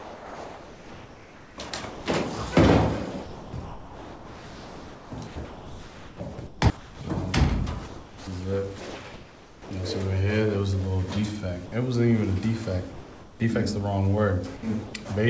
wrong word.